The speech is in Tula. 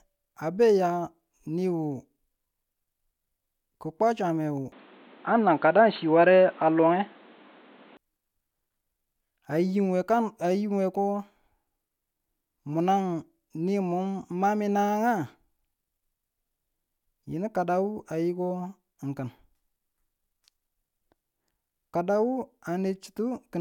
a be niyu kikwa chaamu a nang kada chiware a longe ayi kan ayi ko muna ni mu mami nananga? yinu kadawu a yi ko n ki̱n, kada wu ane chituwu